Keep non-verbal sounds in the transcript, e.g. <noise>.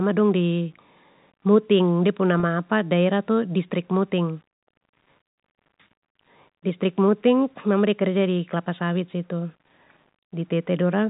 mama dong di muting de pu nama <hesitation> daerah tu disrik muting, distik muting mama de kerja di kelapa sawit situ, di tete dorang,